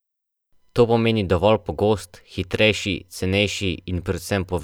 To pomeni dovolj pogost, hitrejši, cenejši in predvsem